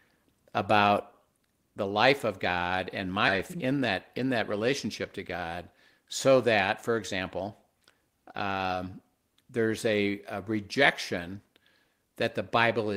about the life of God and my life in that in that relationship to God, so that, for example, um, there's a, a, rejection that the Bible